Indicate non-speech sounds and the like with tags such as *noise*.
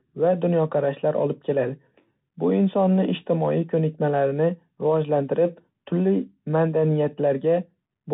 va dunyoqarashlar olib keladi. *noise* Bu insonning ijtimoiy ko‘nikmalarini rivojlantirib, turli madaniyatlarga